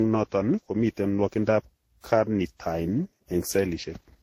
noton miten nwogindab carnitine eng' cellisiek